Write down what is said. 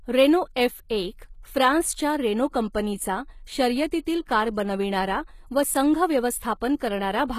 Reno एफएक फ्रांसच्या Renault कंपनीचा शर्यतीतील कार बनविणारा व संघव्यवस्थापन करणारा